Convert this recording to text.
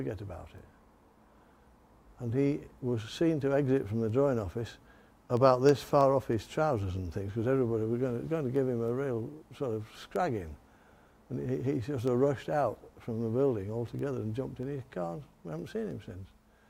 forget about it. And he was seen to exit from the drawing office about this far off his trousers and things, because everybody was going to, going to give him a real sort of scragging. And he, he sort of rushed out from the building altogether and jumped in his car. We haven't seen him since.